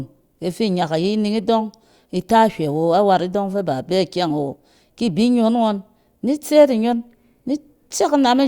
ke ifi inyak ayi, ining idↄng ita hywɛ awo, awat idↄng fɛ ba ibɛ kyɛng awo. Kibi inyan ngↄn ni tsɛɛt inyↄn ni tsɛk inam e